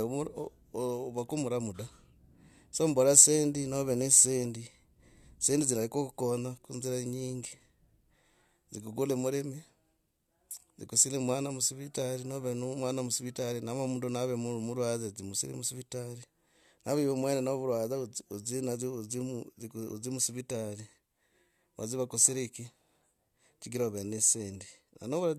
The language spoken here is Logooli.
mundu. Ovako muramu da. sa mbora dzisendi nove ne dzisendi dzisendi azinyera kukonya kuinzira inyingi. dzigugule mulimi. dzikusile mwana musivitali nove no mwana musivitali ama mundu nave murware dzimusile musivitali ama ivi mmwene norwa odzu musivitali vadzie wakusirike chigira ove ne dzisendi na novula